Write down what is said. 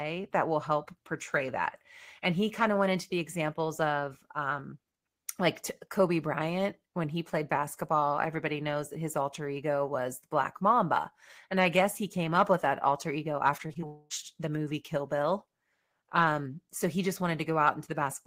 play that will help portray that and he kind of went into the examples of um, like t- kobe bryant when he played basketball everybody knows that his alter ego was the black mamba and i guess he came up with that alter ego after he watched the movie kill bill um, so he just wanted to go out into the basketball